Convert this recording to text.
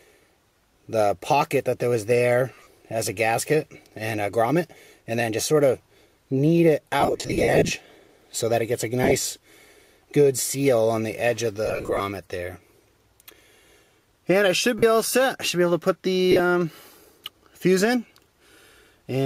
the pocket that there was there as a gasket and a grommet and then just sort of knead it out to the edge so that it gets a nice good seal on the edge of the grommet there. And I should be all set. I should be able to put the um, fuse in